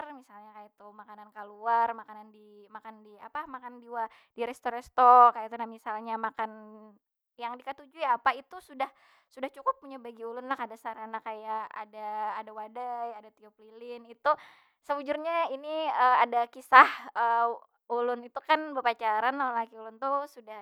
misalnya kaytu. Makanan kaluar, makanan di makan di, apa makan di di resto resto kaytu nah. Misalnya makan yang diketujui apa, itu sudah sudah cukup munnya bagi ulun lah. Kada sarana kaya ada ada wadai, ada tiup lilin, itu. Sebujurnya ini ada kisah, ulun itu kan bepacaran lawan laki ulun tu sudah